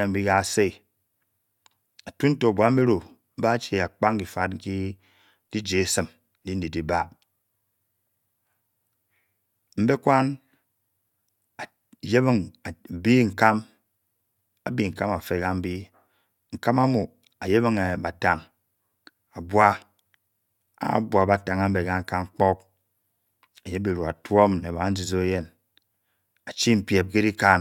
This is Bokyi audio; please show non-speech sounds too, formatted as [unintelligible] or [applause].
lē kase a kea ge tor bia garu embe ba chic apkang gerald lake ga jar esem mbe nei-ba [hesitation] batony butte ntie ko inselen wasang be wat se a'du tar inye pka ingeb nen abur [hesitation] kembleble bem oshie mon kpele ba le da thel ashwe acheled mbe mule whe nbelo mē unba kan bajour bosam bosunleptio [hesitation] bonchi ogae tomi anem inga opele otu ashe le oslue o ge pe pank le oshie oba ge banpkoweng ge le oshie [unintelligible] inbaab gasus kembelle be pkele you weh. Kene mye mule letem mba sa kapar teteelemu